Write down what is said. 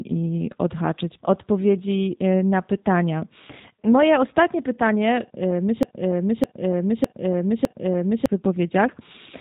i odhaczyć odpowiedzi e, na pytania. Moje ostatnie pytanie, e, myślę, wypowiedziach,